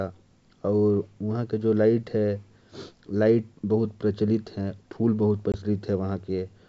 यहां के फूल बहुत प्रचलित